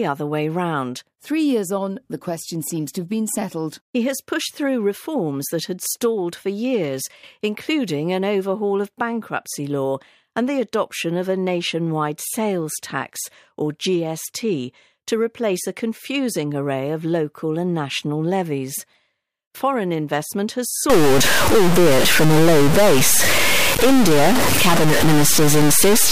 other way round. Three years on, the question seems to have been settled. He has pushed through reforms that had stalled for years, including an overhaul of bankruptcy law and the adoption of a nationwide sales tax, or GST, to replace a confusing array of local and national levies. Foreign investment has soared, albeit from a low base. India, cabinet ministers insist,